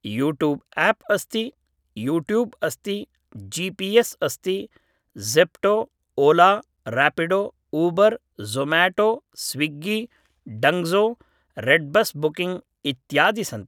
YouTube app अस्ति YouTube अस्ति G P S अस्ति Zepto Ola Rapido Uber Zomato Swiggy Dunzo redBus booking इत्यादि सन्ति